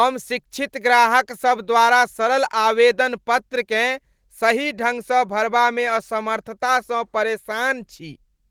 हम शिक्षित ग्राहकसभ द्वारा सरल आवेदन पत्रकेँ सही ढङ्गसँ भरबामे असमर्थतासँ परेशान छी।